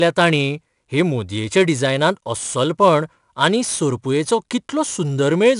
तांणी हे मुदयेच्या डिझायनांत अस्सलपण आनी सरुपायेचो कितलो सुंदर मेळ